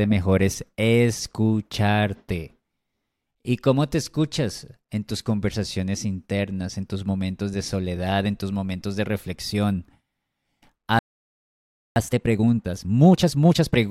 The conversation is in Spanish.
mejor es escucharte. ¿Y cómo te escuchas en tus conversaciones internas, en tus momentos de soledad, en tus momentos de reflexión? Hazte preguntas, muchas, muchas